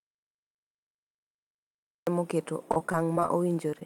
temo keto okang' ma owinjore